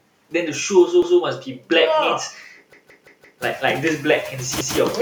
then the shoe also must be black means like like this black can see your